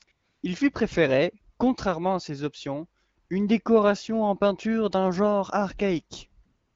Il fut préféré, contrairement à ses options, une décoration en peintures d'un genre archaïque.